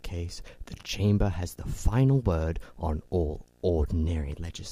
case, the Chamber has the final word on all "ordinary